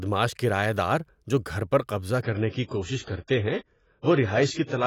بدمعاش کرایہ دار جو گھر پر قبضہ کرنے کی کوشش کرتے ہیں وہ رہائش کی تلاش